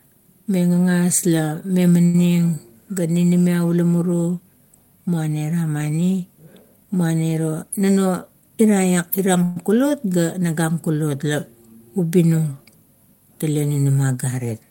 me gagas la mamaning ga ninimaiap ula mumuru, muana ir mani, muana iro, nuo irang kulot ga nagang kulot la ubi nung tare nunama agarit.